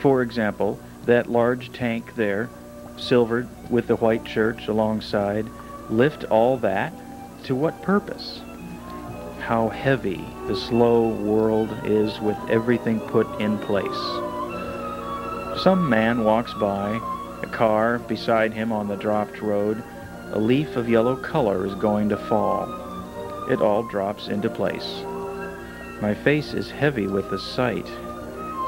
for example, that large tank there, silvered with the white church alongside, lift all that? To what purpose? How heavy the slow world is with everything put in place. Some man walks by, a car beside him on the dropped road, a leaf of yellow color is going to fall it all drops into place. My face is heavy with the sight.